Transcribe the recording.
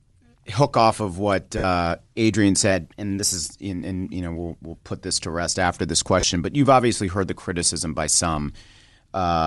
hook off of what uh, Adrienne said, and this is in, in you know, we'll, we'll put this to rest after this question, but you've obviously heard the criticism by some uh,